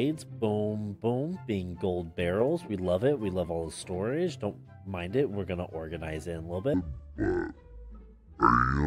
Boom, boom, being gold barrels. We love it. We love all the storage. Don't mind it. We're going to organize it in a little bit, but bam,